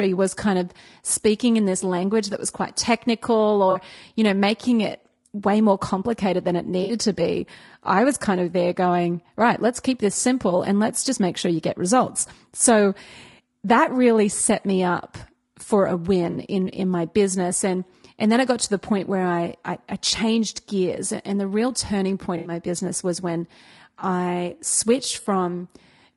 was kind of speaking in this language that was quite technical or, you know, making it way more complicated than it needed to be, I was kind of there going, right, let's keep this simple and let's just make sure you get results. So that really set me up for a win in in my business and and then it got to the point where I, I, I changed gears. And the real turning point my business was when I switched from